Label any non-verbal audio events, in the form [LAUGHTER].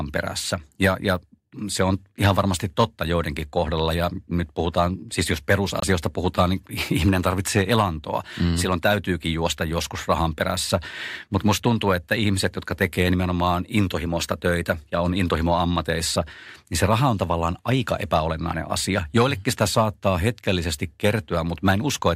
perässä ja, ja se on ihan varmasti totta joidenkin kohdalla ja nyt puhutaan, siis jos perusasioista puhutaan, niin [LAUGHS] ihminen tarvitsee elantoa. Mm. Silloin täytyykin juosta joskus rahan perässä, mutta musta tuntuu, että ihmiset, jotka tekee nimenomaan intohimosta töitä ja on ammateissa, niin se raha on tavallaan aika epäolennainen asia. Joillekin sitä saattaa hetkellisesti kertyä, mutta mä en usko,